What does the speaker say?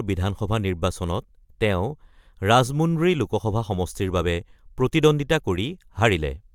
বিধানসভা নিৰ্বাচনত তেওঁ ৰাজমুন্দ্ৰী লোকসভা সমষ্টিৰ বাবে প্ৰতিদ্বন্দ্বিতা কৰি হাৰিলে।